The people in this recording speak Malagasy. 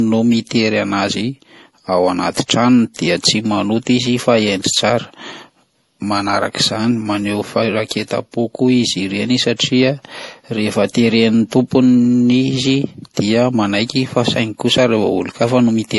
no mitery anazy ao anaty tranony dia tsy manoto izy fa hendry tsara, marak'izany maneho faraiketam-po koa izy ireny satria rehefa teren'ny tompony izy dia manaiky fa saingy kosa raha vao olon-kafa no mitery